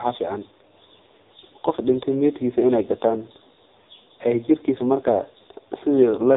waxaa fican inaay meed gataan